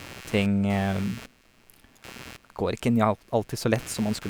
Ting går ikke njal alltid så lett som man skulle